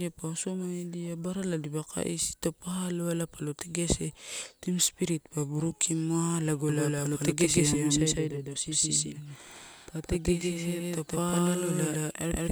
pa somaidia barala elipa kaisia. Taupa aloa ela pa lo tegese team spirit pa burukimuwa, lago ela palo tegese misaidia ada positionai, pa tegese taupe aloeu ela refree